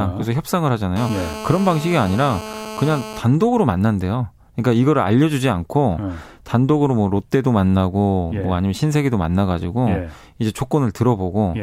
어. 그래서 협상을 하잖아요. 예. 그런 방식이 아니라 그냥 단독으로 만난대요. 그러니까 이걸 알려주지 않고 음. 단독으로 뭐 롯데도 만나고 예. 뭐 아니면 신세계도 만나가지고 예. 이제 조건을 들어보고